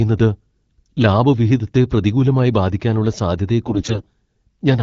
കുറയുന്നത് ലാഭവിഹിതത്തെ പ്രതികൂലമായി ബാധിക്കാനുള്ള സാധ്യതയെക്കുറിച്ച് ഞാൻ